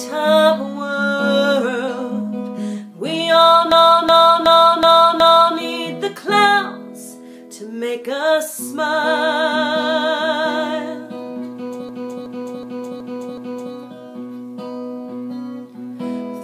top world. We all need the clouds to make us smile.